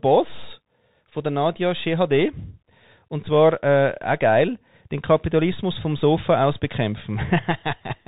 Boss von der Nadia Shehadeh. Und zwar äh, auch geil, den Kapitalismus vom Sofa aus bekämpfen.